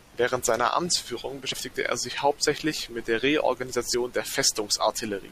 Während seiner Amtsführung beschäftigte er sich hauptsächlich mit der Reorganisation der Festungsartillerie.